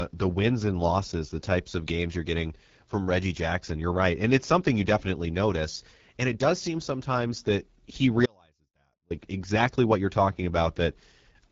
the wins and losses, the types of games you're getting from Reggie Jackson. You're right, and it's something you definitely notice. And it does seem sometimes that he realizes like exactly what you're talking about, that